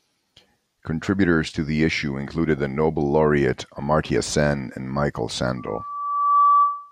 Contributors to the issue included the Nobel laureate Amartya Sen and Michael Sandel.